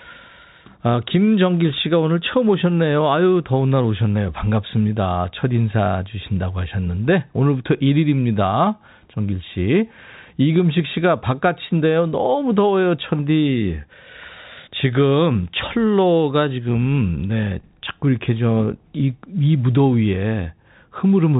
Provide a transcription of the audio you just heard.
아, 김정길 씨가 오늘 처음 오셨네요. 아유, 더운 날 오셨네요. 반갑습니다. 첫 인사 주신다고 하셨는데, 오늘부터 1일입니다. 정길 씨. 이금식 씨가 바깥인데요. 너무 더워요, 천디. 지금 철로가 지금, 네, 자꾸 이렇게 저, 이, 이 무더위에 흐물흐물해져서,